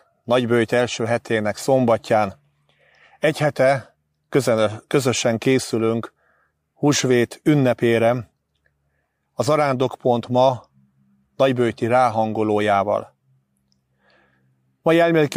Nagybőjt első hetének szombatján. Egy hete közösen készülünk húsvét ünnepére. Az arándokpont ma Nagybőjti ráhangolójával. Mai